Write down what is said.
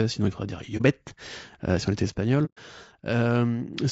sinon il faudrait dire Yobette, si on était espagnol, c'est